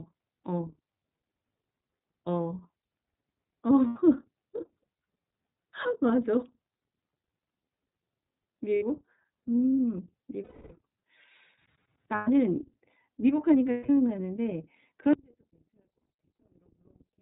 어. 어. 어. 맞아. 미국? 음. 미국. 나는 미국 하니까 생각나는데 그런데도